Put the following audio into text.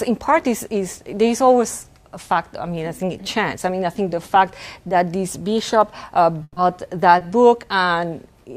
in part is, is there is always a fact. I mean, I think chance. I mean, I think the fact that this bishop uh, brought that book and